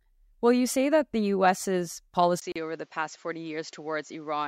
Well, you say that the U.S.'s policy over the past forty years towards Iran